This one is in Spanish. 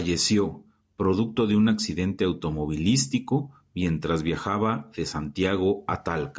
Falleció producto de un accidente automovilístico mientras viajaba de Santiago a Talca.